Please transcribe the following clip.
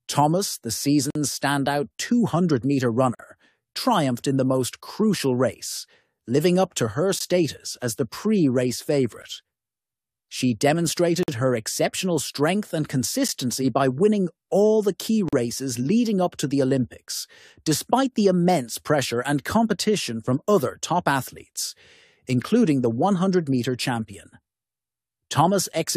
Thomas, the season's standout 200-meter runner, triumphed in the most crucial race, living up to her status as the pre-race favorite. She demonstrated her exceptional strength and consistency by winning all the key races leading up to the Olympics, despite the immense pressure and competition from other top athletes, including the 100-meter champion. Thomas